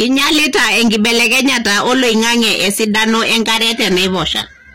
kinyialita enkibelekenyata oloingange esidano enkare tanaiposha.